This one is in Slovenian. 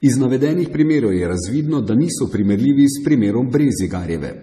Iz navedenih primerov je razvidno, da niso primerljivi s primerom Brezigarjeve.